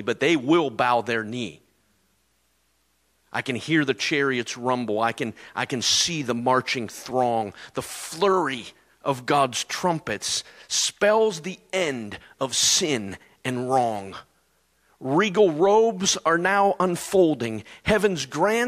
but they will bow their knee. I can hear the chariots rumble. I can, I can see the marching throng, the flurry of God's trumpets spells the end of sin and wrong. Regal robes are now unfolding. Heaven's